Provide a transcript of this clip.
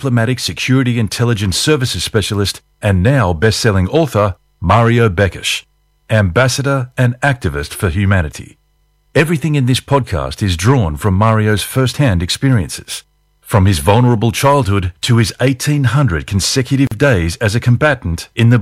diplomatic security intelligence services specialist, and now best selling author Mario Bekish, ambassador and activist for humanity. Everything in this podcast is drawn from Mario's first hand experiences. From his vulnerable childhood to his 1800 consecutive days as a combatant in the